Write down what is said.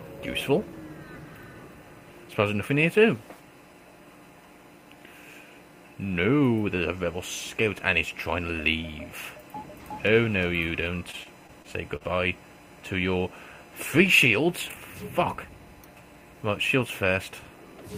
Useful. Suppose there's nothing here too. No, there's a rebel scout and he's trying to leave. Oh no, you don't. Say goodbye to your free shields. Fuck. Right, shields first.